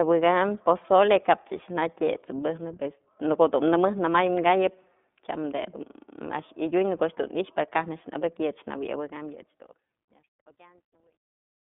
abëkamyëm pozole kap ëch jatyë jët's bëjnëp este, në ko'o du nëmë nëmayëp tyam du da a'ax yadyunën koch dun i'ixë pero kajnë ëbëk yëch jawë ëbëkam yë jawë abëkam yëch dun okyänëx jëwëy.